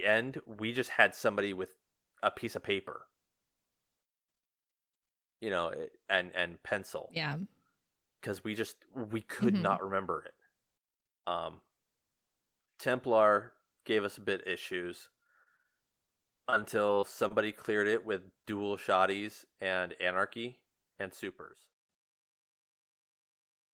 end, we just had somebody with a piece of paper, you know, eh, and, and pencil. Yeah. Cause we just, we could mm-hmm. not remember it. Um, Templar gave us a bit issues until somebody cleared it with dual shotties and anarchy and supers. Mm-hmm. And then my team was like,